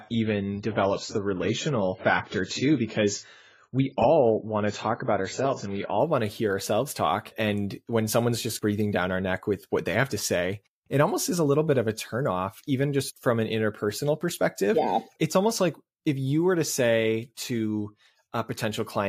even develops the relational factor too, because we all want to talk about ourselves and we all want to hear ourselves talk. And when someone's just breathing down our neck with what they have to say, it almost is a little bit of a turnoff, even just from an interpersonal perspective. Yeah. It's almost like if you were to say to a potential client,